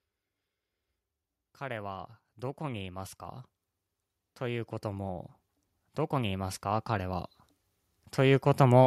彼はどこにいますかということもどこにいますか彼はということも